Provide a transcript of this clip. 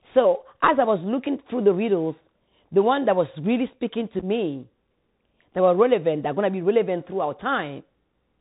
So as I was looking through the riddles, the one that was really speaking to me, that were relevant, that are going to be relevant throughout time,